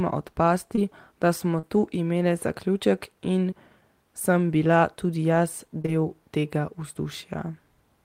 odpasti, da smo tu imele zaključek in sem bila tudi jaz del tega vzdušja.